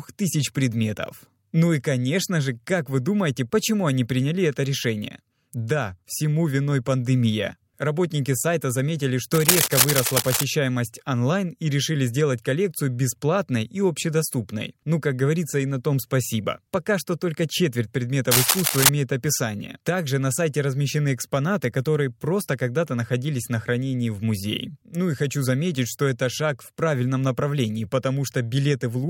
тысяч предметов. Ну и, конечно же, как вы думаете, почему они приняли это решение? Да, всему виной пандемия. Работники сайта заметили, что резко выросла посещаемость онлайн и решили сделать коллекцию бесплатной и общедоступной. Ну, как говорится, и на том спасибо. Пока что только четверть предметов искусства имеет описание. Также на сайте размещены экспонаты, которые просто когда-то находились на хранении в музее. Ну и хочу заметить, что это шаг в правильном направлении, потому что билеты в